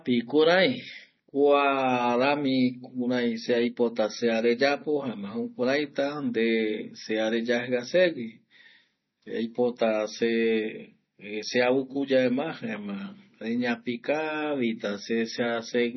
kurai kua rami, kurai se aipota sea reyapo jaema jukuraita nde sea reyajia se, aipota se seabuku yaema jaema reñapi kavita se sea segui